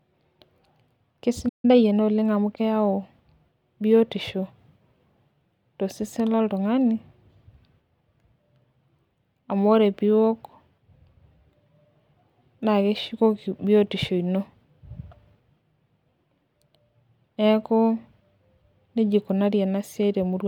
kesidai ena oleng amu keyau biotisho tosesen loltunngani. amu ore pee iok naa ekishukoki biotisho ino. neeku nejia eikunari ena siai temurua